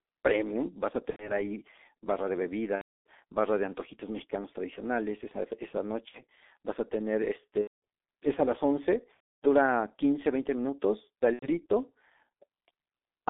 premium. Vas a ahí barra de bebidas, barra de antojitos mexicanos tradicionales esa, esa noche. Vas a tener, este, es a las 11, dura 15 20 minutos, da el grito